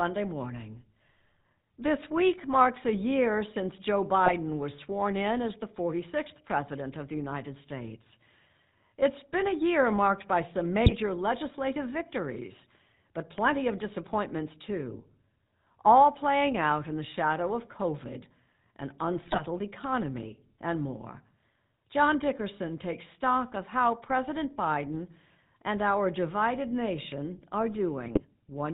Sunday Morning. This week marks a year since Joe Biden was sworn in as the 46th President of the United States. It's been a year marked by some major legislative victories, but plenty of disappointments too, all playing out in the shadow of COVID, an unsettled economy, and more. John Dickerson takes stock of how President Biden and our divided nation are doing one